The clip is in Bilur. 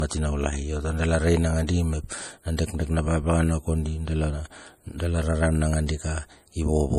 ma tinaulai. Yo tar dala rei nangandi mep a dekdek na pakapakana kondi dala ra dala reran nangandika ivovot.